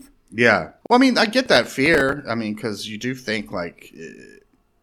Yeah. Well, I mean, I get that fear. I mean, because you do think like eh,